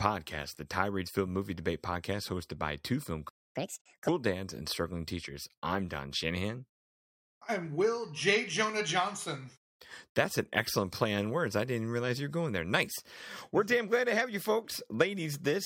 Podcast, the Tirades Film Movie Debate Podcast hosted by two film critics, cool dads, and struggling teachers. I'm Don Shanahan. I'm Will J. Jonah Johnson. That's an excellent play on words. I didn't realize you're going there. Nice. We're damn glad to have you folks. Ladies, this